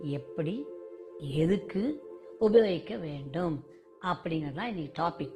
எப்படி எதுக்கு உபயோகிக்க வேண்டும் அப்படிங்கிறது தான் இன்றைக்கி டாபிக்